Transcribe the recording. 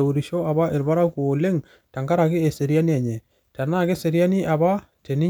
eurisho apa ilparakuo oleng tenkaraki eseriani enye - tenaa keserian apa